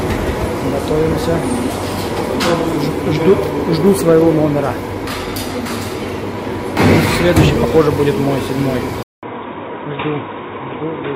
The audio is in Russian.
готовимся. Жду, жду своего номера. Следующий, похоже, будет мой седьмой. Жду жду, жду,